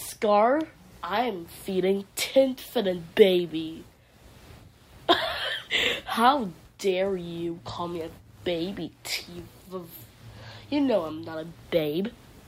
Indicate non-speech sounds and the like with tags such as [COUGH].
Scar. I'm feeding Tinfinite, baby. [LAUGHS] How dare you call me a baby, T. You know I'm not a babe.